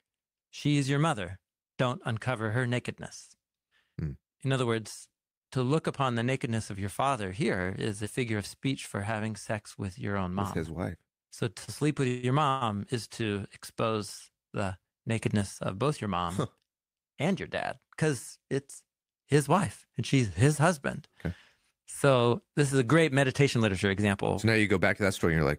She is your mother. Don't uncover her nakedness. Hmm. In other words, to look upon the nakedness of your father here is a figure of speech for having sex with your own mom. With his wife. So to sleep with your mom is to expose the nakedness of both your mom and your dad because it's his wife and she's his husband. Okay. So this is a great meditation literature example. So now you go back to that story and you're like, oh.